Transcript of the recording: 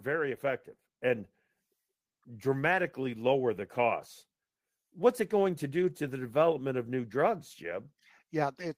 very effective and dramatically lower the costs. What's it going to do to the development of new drugs, Jim? Yeah, it,